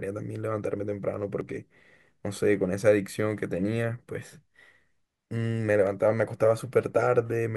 también levantarme temprano porque, no sé, con esa adicción que tenía, pues Mm, Me levantaba, me acostaba súper tarde, me